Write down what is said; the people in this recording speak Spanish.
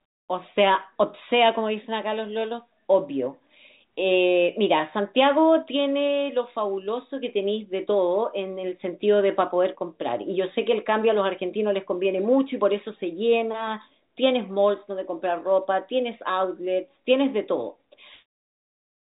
O sea, o sea, como dicen acá los lolos, obvio. Eh, mira, Santiago tiene lo fabuloso que tenéis de todo en el sentido de para poder comprar. Y yo sé que el cambio a los argentinos les conviene mucho y por eso se llena. Tienes malls donde comprar ropa, tienes outlets, tienes de todo.